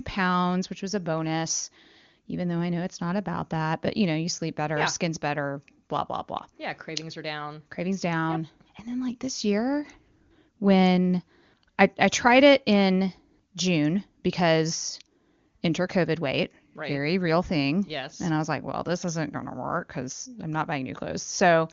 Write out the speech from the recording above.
pounds, which was a bonus even though I know it's not about that, but you know, you sleep better, yeah. skin's better, blah, blah, blah. Yeah, cravings are down. Cravings down. Yep. And then like this year, when I, I tried it in June because inter COVID weight, right. very real thing. Yes. And I was like, well, this isn't going to work because I'm not buying new clothes. So